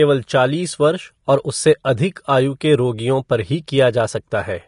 केवल चालीस वर्ष और उससे अधिक आयु के रोगियों पर ही किया जा सकता है।